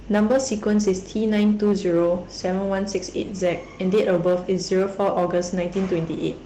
Number sequence IS T nine two Zero seven one six eight Z and Date of birth IS Zero four August nineteen twenty eight